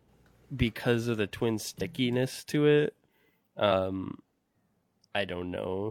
because of the twin stickiness to it, um, I don't know.